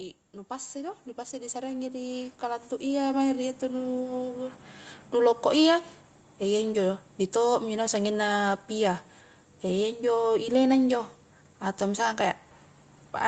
nu passe do, nu passe disareangi ri kalantu iya mae ri atau nu loko iya, eh iya njo dito mi injo naung sanggengna piya, eh iya injo ilena njo atau misalkan kayak a